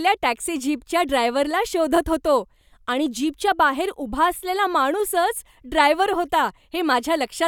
taxi जीपच्या ड्रायव्हरला शोधत होतो आणि जीपच्या बाहेर उभा असलेला माणूसच ड्रायव्हर होता हे माझ्या लक्षात